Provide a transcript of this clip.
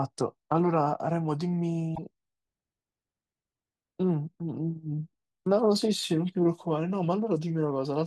fatto. Allora, Remo, dimmi... Mm, mm, mm. mm. No, sì, sì, non ti preoccupare. No, ma allora dimmi una cosa.